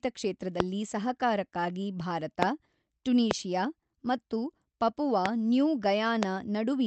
ಕ್ಷೇತ್ರದಲ್ಲಿ ಸಹಕಾರಕ್ಕಾಗಿ ಭಾರತ, ಟುನೀಶಿಯಾ ಮತ್ತು ಪಪುವಾ ನ್ಯೂ ಗಯಾನಾ ನಡುವಿನ